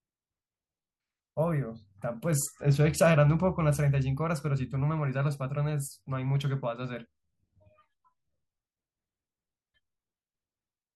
Obvio, tan- pues estoy exagerando un poco con las 35 horas, pero si tú no memorizas los patrones, no hay mucho que puedas hacer.